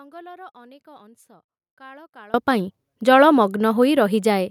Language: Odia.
ପାଇଁ ଜଳମଗ୍ନ ହୋଇ ରହିଯାଏ ।